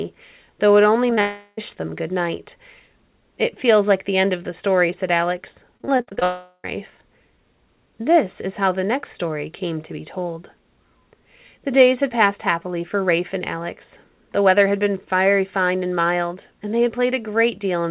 though it only meant wish them good night. It feels like the end of the story, said Alex. Let's go Rafe. This is how the next story came to be told. The days had passed happily for Rafe and Alex. The weather had been fiery fine and mild, and they had played a great deal in